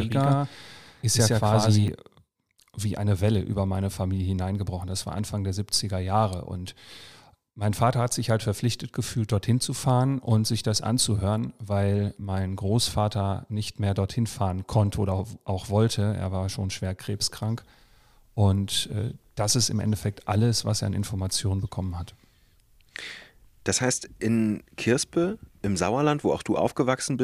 Riga ist ja quasi wie eine Welle über meine Familie hineingebrochen. Das war Anfang der 70er Jahre und mein Vater hat sich halt verpflichtet gefühlt, dorthin zu fahren und sich das anzuhören, weil mein Großvater nicht mehr dorthin fahren konnte oder auch wollte. Er war schon schwer krebskrank. Und äh, das ist im Endeffekt alles, was er an Informationen bekommen hat. Das heißt, in Kirspe im Sauerland, wo auch du aufgewachsen